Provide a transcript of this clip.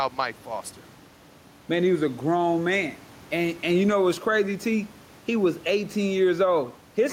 Mike Foster? Man, he was a grown man, and and you know what's crazy? T. He was 18 years old. His